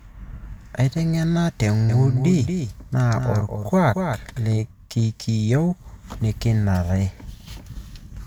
Aitengena tengudi naa orkuak likikiyeu nikinangare.